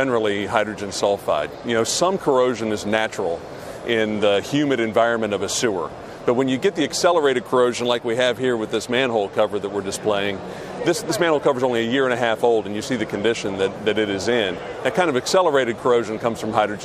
generally hydrogen sulfide. You know, some corrosion is natural in the humid environment of a sewer. But when you get the accelerated corrosion like we have here with this manhole cover that we're displaying, this, this manhole cover is only a year and a half old and you see the condition that, that it is in. That kind of accelerated corrosion comes from hydrogen